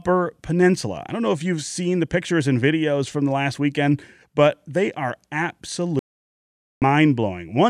Upper Peninsula. I don't know if you've seen the pictures and videos from the last weekend, but they are absolutely mind blowing. One